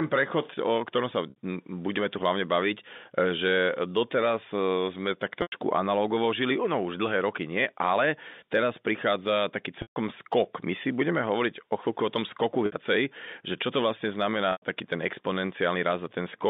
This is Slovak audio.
ten prechod, o ktorom sa budeme tu hlavne baviť, e, že doteraz e, sme tak trošku analogovo žili, no už dlhé roky nie, ale teraz prichádza taký celkom skok. My si budeme hovoriť o chvíľku o tom skoku viacej, že čo to vlastne znamená taký ten exponenciálny raz a ten skok,